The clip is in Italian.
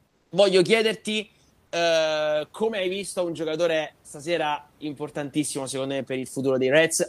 voglio chiederti eh, come hai visto un giocatore stasera importantissimo secondo me per il futuro dei Reds,